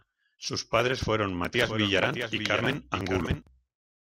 sus padres fueron Matías Villarán y Carmen Angulo.